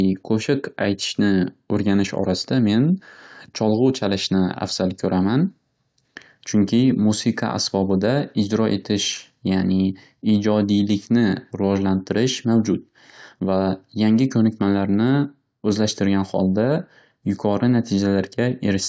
qo'shiq aytishni o'rganish orasida men cholg'u chalishni afzal ko'raman. Chunki musiqa asbobida ijro etish ya'ni ijodiylikni rivojlantirish mavjud va yangi ko'nikmalarni o'zlashtirgan holda yuqori natijalarga